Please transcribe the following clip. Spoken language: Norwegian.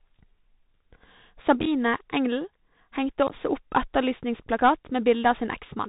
Sabine Engl hengte også opp etterlysningsplakat med bilde av sin eksmann.